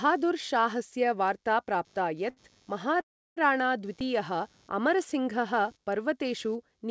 बहादुर् शाहस्य वार्ता प्राप्ता यत् महाराणा द्वितीयः अमर सिङ्घः पर्वतेषु